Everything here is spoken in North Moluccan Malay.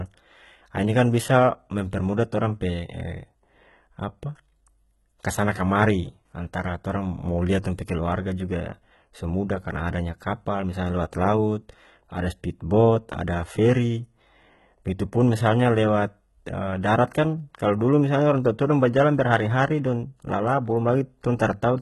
ah ini kan bisa mempermudah torang pe apa kasana kamari antara torang mo lia tong pe keluarga juga so mudah karena adanya kapal misalnya lewat laut ada spit bot ada feri itupun misalnya lewat darat kan kalu dulu misalnya orang tua-tua dong bajalan berhari-hari dong lalah bolom lagi tong tara tau